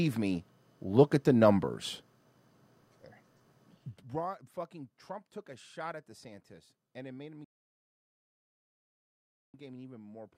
me, look at the numbers. Ron, fucking Trump took a shot at DeSantis and it made him gain even more